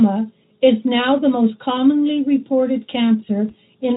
is now the most commonly reported cancer in